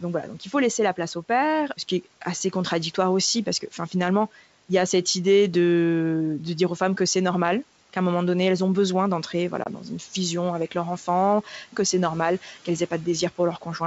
donc voilà, il faut laisser la place au père, ce qui est assez contradictoire aussi, parce que finalement, il y a cette idée de dire aux femmes que c'est normal qu'à un moment donné, elles ont besoin d'entrer voilà, dans une fusion avec leur enfant, que c'est normal qu'elles n'aient pas de désir pour leur conjoint,